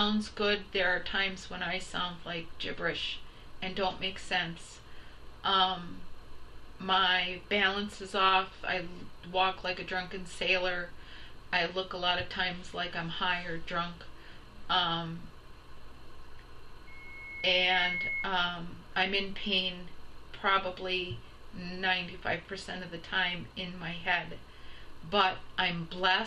sounds good. There are times when I sound like gibberish and don't make sense. Um, my balance is off. I walk like a drunken sailor. I look a lot of times like I'm high or drunk. Um, and um, I'm in pain probably 95% of the time in my head. But I'm blessed.